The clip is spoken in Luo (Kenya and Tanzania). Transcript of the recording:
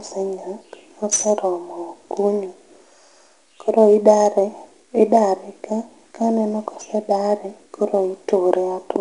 mosenyak moseromo kunyo. Koro idare, idare kaneno ka osedore koro iture atura,